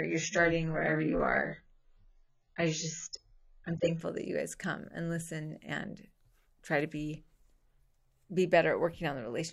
you're starting, wherever you are. I just, I'm thankful that you guys come and listen and try to be be better at working on the relationships